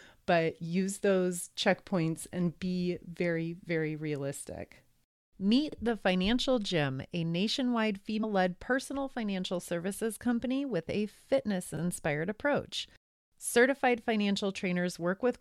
but use those checkpoints and be very, very realistic. Meet the Financial Gym, a nationwide female led personal financial services company with a fitness inspired approach. Certified financial trainers work with